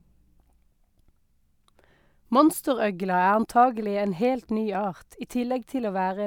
Monsterøgla er antagelig en helt ny art, i tillegg til å være